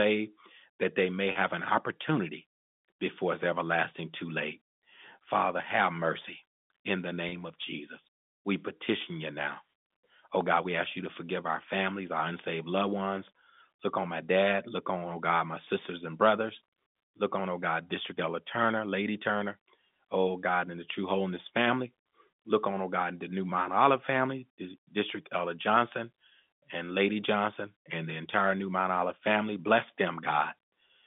saved, that they may have an opportunity before it's everlasting too late. Father, have mercy in the name of Jesus. We petition you now. Oh God, we ask you to forgive our families, our unsaved loved ones. Look on my dad. Look on, oh God, my sisters and brothers. Look on, oh God, District Elder Turner, Lady Turner. Oh God, and the True Wholeness family. Look on, oh God, the new Mount Olive family, District Elder Johnson and Lady Johnson, and the entire new Mount Olive family. Bless them, God.